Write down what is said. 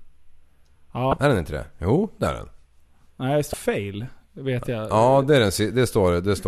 Ja. Är den inte det? Jo, det är den. Nej, det står fail. Vet jag. Ja, det, är den, det, står, det står